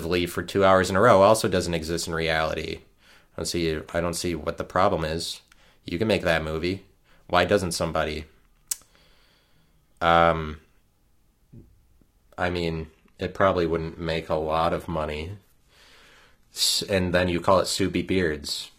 for two hours in a row also doesn't exist in reality. I don't see I don't see what the problem is. You can make that movie why doesn't somebody um i mean it probably wouldn't make a lot of money and then you call it Soupy Beards.